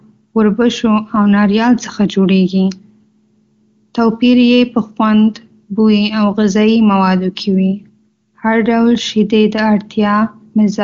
وربشو او ناریال څخه جوړېږي. توپیر یې په خوند، بوی، او غذایي موادو کې وي. هر ډول شیدې د اړتیا، مزاج